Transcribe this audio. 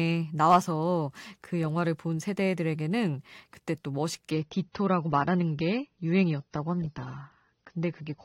나와서 그 영화를 본 세대들에게는 그때 또 멋있게 디토라고 말하는 게 유행이었다고 합니다. 근데 그게